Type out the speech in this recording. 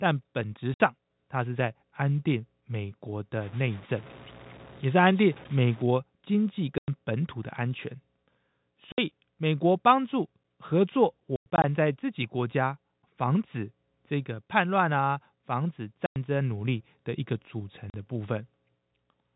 但本质上它是在安定美国的内政，也是安定美国经济跟本土的安全。所以，美国帮助合作伙伴在自己国家防止这个叛乱啊，防止战争努力的一个组成的部分。